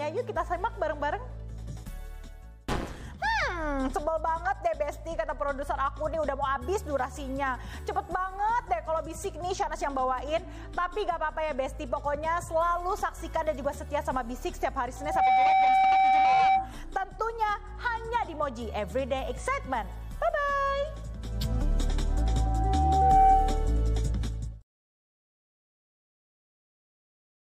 Yuk kita simak bareng-bareng. Hmm, sebel banget deh Besti kata produser aku nih udah mau habis durasinya. Cepet banget deh kalau bisik nih Shanas yang bawain. Tapi gak apa-apa ya Besti, pokoknya selalu saksikan dan juga setia sama bisik setiap hari Senin sampai Jumat jam setengah tujuh malam. Tentunya hanya di Moji Everyday Excitement. Bye-bye.